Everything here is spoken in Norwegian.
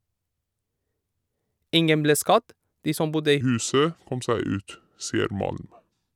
- Ingen ble skadd, de som bodde i huset kom seg ut , sier Malm.